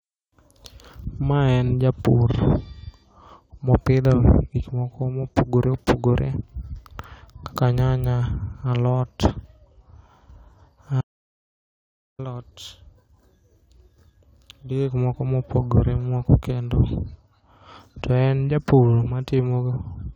Ma en japur, mopidho gik moko mopogore opogore kaka nyanya, alot, galot. Gi gikmoko mopogore moko kendo. To en japur matimo